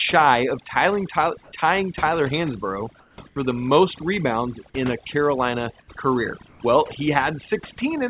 shy of tying, tying Tyler Hansbrough for the most rebounds in a Carolina career. Well, he had 16 in